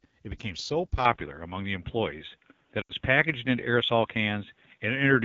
it became so popular among the employees that was packaged into aerosol cans and introduced